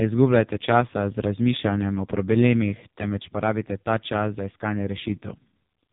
izgubljajte časa z razmišljanjem o problemih, temveč porabite ta čas za iskanje rešitev!